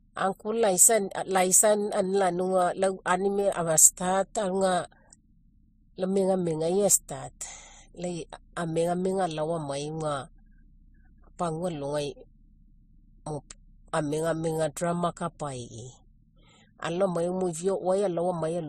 uncle laisa anina lani auga, lai aunimai aga start auga lai megamegai astart, amegamega alao amai auga pagua alogai amegamega drama akapii. Alao amai mo iviao o'oae alogai alao